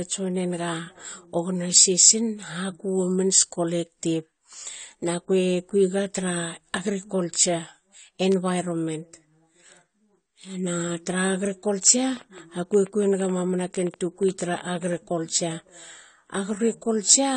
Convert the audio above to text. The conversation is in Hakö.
join enaga organization haku women's collective. nakue kuiga tra agriculture environment. Na tra agriculture. akue kui enaga mamana ken tukui tra agriculture. Agriculture